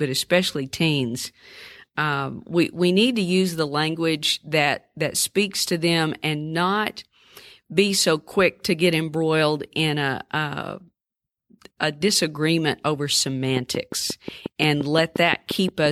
but especially teens, um, we we need to use the language that that speaks to them and not be so quick to get embroiled in a, a, a disagreement over semantics and let that keep us